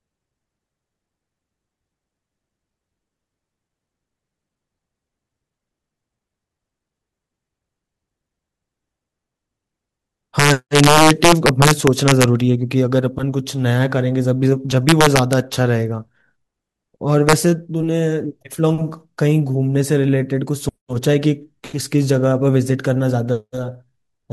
हाँ इनोवेटिव हमें सोचना जरूरी है क्योंकि अगर अपन कुछ नया करेंगे जब भी जब भी वो ज्यादा अच्छा रहेगा और वैसे तूने लाइफ लॉन्ग कहीं घूमने से रिलेटेड कुछ सोचा है कि किस किस जगह पर विजिट करना ज्यादा